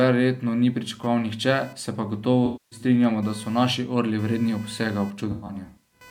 verjetno ni pričakoval nihče, se pa gotovo strinjamo, da so naši orli vredni vsega občudovanja.